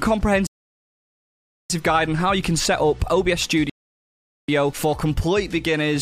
comprehensive guide on how you can set up OBS Studio for complete beginners.